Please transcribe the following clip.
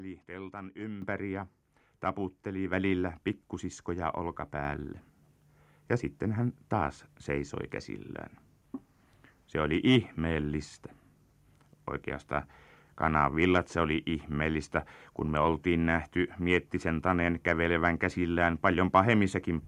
teltan ympäri ja taputteli välillä pikkusiskoja olkapäälle. Ja sitten hän taas seisoi käsillään. Se oli ihmeellistä. Oikeastaan Kanavillat se oli ihmeellistä, kun me oltiin nähty miettisen taneen kävelevän käsillään paljon pahemmissakin